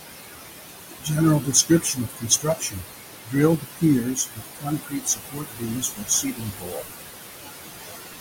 General description of construction: Drilled piers with concrete support beams for seating bowl.